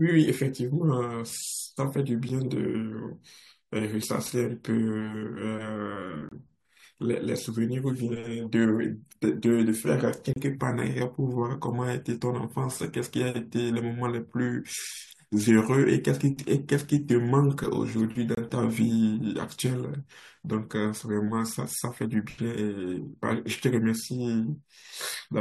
Oui, oui, effectivement, euh, ça fait du bien de euh, ressasser un peu euh, les, les souvenirs ou bien de, de, de, de faire quelques panaires pour voir comment a été ton enfance, qu'est-ce qui a été les moments les plus heureux et qu'est-ce qui, et qu'est-ce qui te manque aujourd'hui dans ta vie actuelle. Donc, euh, c'est vraiment, ça, ça fait du bien. Et, bah, je te remercie